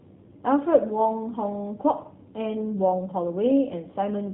Alfred Wong Hong Kwok Anne Wong Holloway and Simon